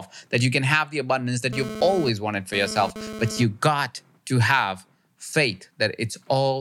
that you can have the abundance that you've always wanted for yourself, but you got to have faith that it's all